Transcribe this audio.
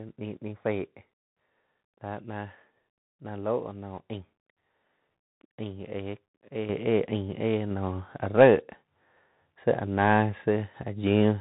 ñiu féh ná-ná loh naum aing eh-eh aing noh áh ré shíh a náh síh áh yiu